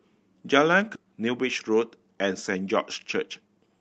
Jalan New Bridge Road and Saint George Church